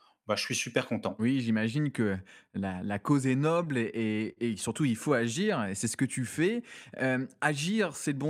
bah, je suis super content. Oui, j'imagine que la, la, cause est noble et, et, surtout il faut agir et c'est ce que tu fais. Euh, agir, c'est le bon